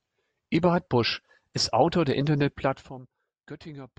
Eberhard Busch ist Autor der Internetplattform Göttinger